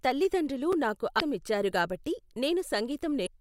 తల్లిదండ్రులు నాకు ఇచ్చారు గాబట్టి నేను సంగీతం